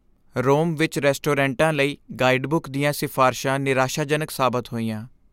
ਰੋਮ ਵਿੱਚ ਰੈਸਟੋਰੈਂਟਾਂ ਲਈ ਗਾਈਡਬੁੱਕ ਦੀਆਂ ਸਿਫਾਰਸ਼ਾਂ ਨਿਰਾਸ਼ਾਜਨਕ ਸਾਬਤ ਹੋਈਆਂ।